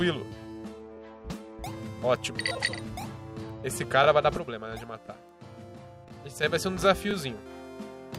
Ótimo. Esse cara vai dar problema, né, de matar. Isso aí vai ser um desafiozinho.